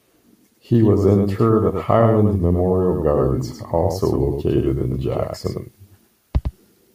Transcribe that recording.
He was interred at Highland Memorial Gardens, also located in Jackson.